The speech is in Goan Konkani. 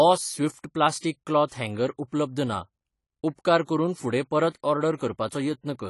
बॉस स्विफ्ट प्लास्टीक क्लॉथ हँगर उपलब्ध ना, उपकार करून फुडें परत ऑर्डर करपाचो यत्न कर.